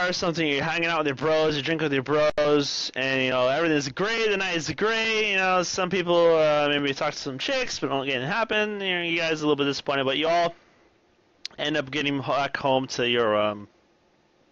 or something, you're hanging out with your bros, you're drinking with your bros, and you know, everything's great, the night is great, you know, some people uh, maybe talk to some chicks, but don't get it happen, you, know, you guys are a little bit disappointed, but you all end up getting back home to your um